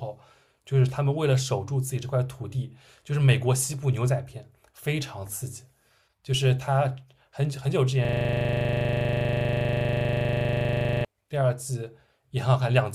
候，就是他们为了守住自己这块土地，就是美国西部牛仔片，非常刺激。就是它很很久之前第二季也很好看，两